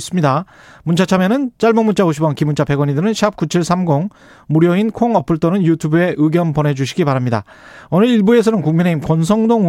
있습니다. 문자 참여는 짧은 문자 50원, 긴 문자 100원이 드는 샵 9730, 무료인 콩 어플 또는 유튜브에 의견 보내주시기 바랍니다. 오늘 1부에서는 국민의힘 권성동